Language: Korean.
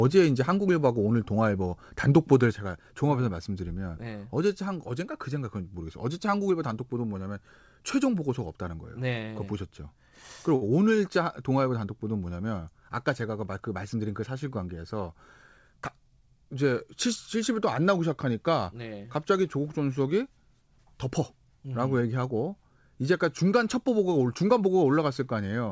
어제 이제 한국일보하고 오늘 동아일보 단독 보도를 제가 종합해서 말씀드리면 네. 예. 어제한 어젠가 그젠가 그건 모르겠어요. 어제 한국일보 단독 보도는 뭐냐면 최종 보고서가 없다는 거예요. 네. 그거 보셨죠? 그리고 오늘자 동아일보 단독 보도는 뭐냐면 아까 제가 그, 그 말씀드린 그 사실관계에서 가, 이제 70, 일또 안 나오기 시작하니까 네. 갑자기 조국 전 수석이 덮어라고 음. 얘기하고 이제까 중간 첩보 보고가 중간 보고가 올라갔을 거 아니에요. 네.